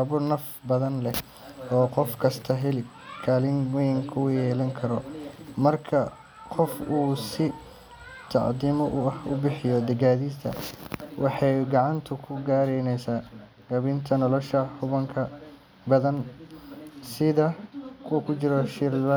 naf-badbaadin ah oo qof kasta kaalin weyn ku yeelan karo. Marka qof uu si mutadawacnimo ah u bixiyo dhiiggiisa, waxa uu gacan ka geysanayaa badbaadinta nolosha bukaan badan sida kuwa ku jira shilalka,